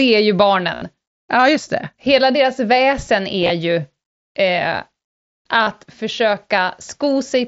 är ju barnen. Ja, just det. Hela deras väsen är ju eh, att försöka sko sig